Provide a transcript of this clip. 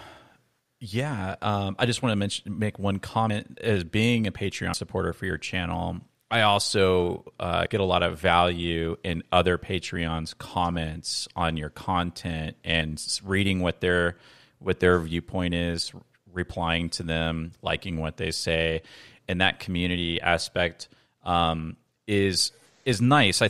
yeah, um, I just want to mention make one comment as being a Patreon supporter for your channel. I also uh, get a lot of value in other Patreons' comments on your content and reading what their what their viewpoint is, replying to them, liking what they say, and that community aspect um, is is nice. I